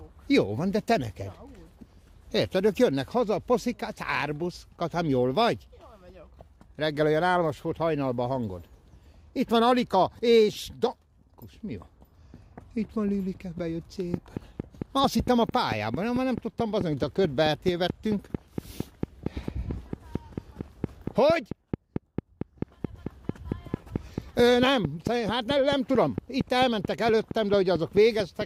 Jó van, de te neked. Na, Érted, ők jönnek haza, poszikát, árbusz. Katám, jól vagy? Jól vagyok. Reggel olyan álmos volt hajnalba a hangod. Itt van Alika, és da... Kus, mi van? Itt van Lilike, bejött szépen. Azt hittem a pályában, nem, nem tudtam, az, amit a ködbe eltévedtünk. Hogy? Ö, nem, hát nem, nem tudom. Itt elmentek előttem, de hogy azok végeztek-e,